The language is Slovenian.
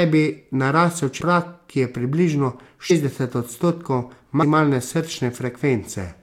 bi narasel prag, ki je približno šestdeset odstotkov maksimalne srčne frekvence.